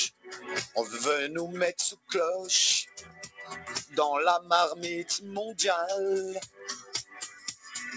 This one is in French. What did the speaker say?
On veut nous mettre sous cloche. Dans la marmite mondiale.